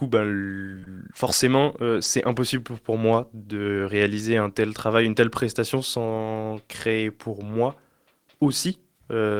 ben, forcément, euh, c'est impossible pour moi de réaliser un tel travail, une telle prestation sans créer pour moi aussi, dans